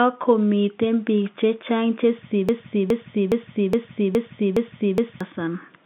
Takomiten pik chechok chesipi Silversand.